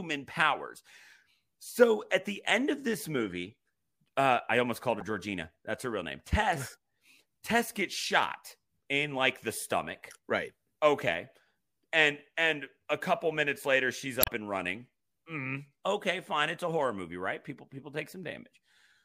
powers. So at the end of this movie, uh, I almost called Georgina. That's her real name. Tess. Tess gets shot in like the stomach. Right. Okay. And and a couple minutes later, she's up and running. Mm, okay, fine. It's a horror movie, right? People people take some damage.